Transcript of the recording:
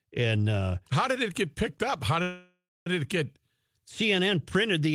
And uh, how did it get picked up? How did it get CNN printed the